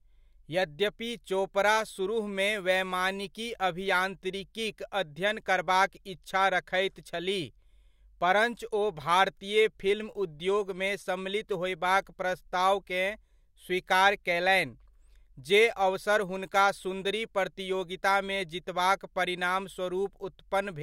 यद्यपि चोपड़ा सुरुहमे वैमानिकी अभियान्त्रिकीक अध्ययन करबाक इच्छा रखैत छलीह, परञ्च ओ भारतीय फिल्म उद्योगमे सम्मिलित होयबाक प्रस्तावकेँ स्वीकार कयलनि, जे अवसर हुनका सुन्दरी प्रतियोगितामे जीतबाक परिणामस्वरूप उत्पन्न